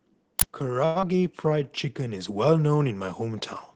Karaage Fried Chicken is well known in my hometown